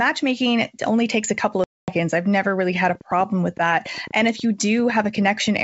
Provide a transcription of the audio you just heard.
matchmaking only takes a couple of seconds. I've never really had a problem with that. And if you do have a connection